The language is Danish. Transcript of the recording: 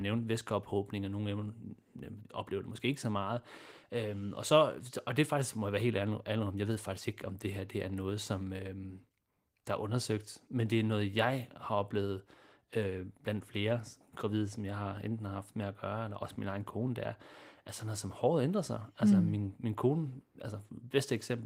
nævnte, væskeophobning, og nogle øh, oplever det måske ikke så meget. Øh, og, så, og det faktisk, må jeg være helt ærlig om, jeg ved faktisk ikke, om det her det er noget, som, Øh, der er undersøgt, men det er noget, jeg har oplevet øh, blandt flere gravide, som jeg har enten har haft med at gøre, eller også min egen kone, der er, at sådan noget som håret ændrer sig. Altså mm. min, min kone, altså bedste eksempel,